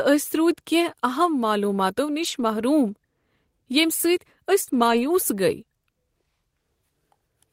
أسۍ روٗدۍ کٮ۪نٛہہ اہم معلوٗماتو نش محروم ییٚمہ سۭتۍ أسۍ مایوس گٔیہ۔